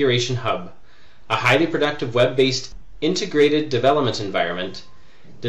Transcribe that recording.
Hub, a highly productive web-based integrated development environment